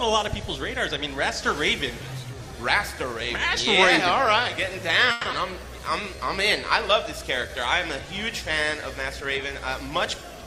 a lot of people's radars. I mean, Raster Raven. Raster Raven. Raster yeah, Raven. all right, getting down. I'm, I'm, I'm in. I love this character. I am a huge fan of Master Raven. Uh, much